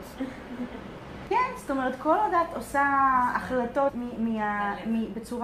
כן, זאת אומרת, כל עוד את עושה החלטות מ- מ- בצורה